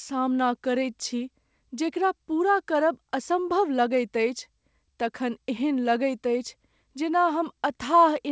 सामना करैत छी जेकरा पूरा करब असम्भव लगैत अछि तखन एहन लगैत अछि जेना हम अथाह